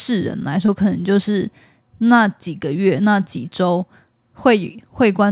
世人来说，可能就是那几个月、那几周会会关